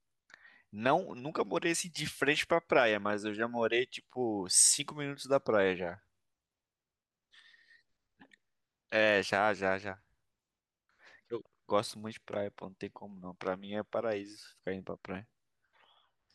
não, nunca morei assim de frente pra praia, mas eu já morei, tipo, cinco minutos da praia já. É, já, já, já. Eu gosto muito de praia, pô, não tem como não. Pra mim é paraíso ficar indo pra praia.